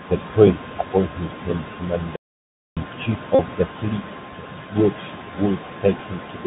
The Prince appointed him commander-in-chief of the fleet which would take him to